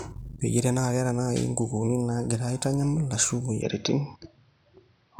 peyie tanaa keeta nai nkukuni nagira aitanyamal ashu moyiaritin